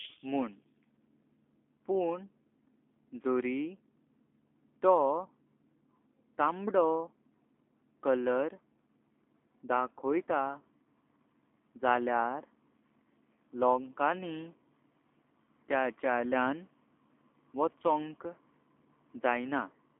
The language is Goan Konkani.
मुन पुन जोरी तो ताबडो कलर दाखोयता। जल्यार लोकांनी थयचल्यान वोचोंक जाईना